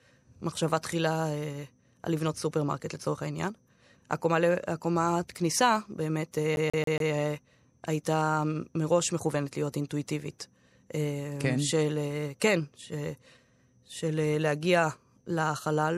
מחשבה תחילה אה, על לבנות סופרמרקט לצורך העניין. הקומה, הקומת כניסה באמת אה, הייתה מראש מכוונת להיות אינטואיטיבית. אה, כן. של, אה, כן, ש, של אה, להגיע לחלל.